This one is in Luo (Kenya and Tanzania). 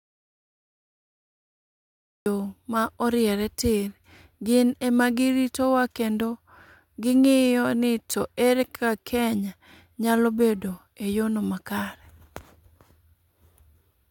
eyo ma oriere tir. Gin ema gi ritowa kendo ging'iyoni to ere kaka Kenya nyalo bedo eyono makare.